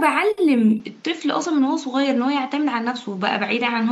بعلم الطفل اصلا من هو صغير ان هو يعتمد على نفسه وبقى بعيد عن هو